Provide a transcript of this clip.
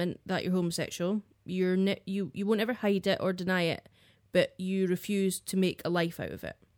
that you're homosexual. You're ne- you you won't ever hide it or deny it, but you refuse to make a life out of it.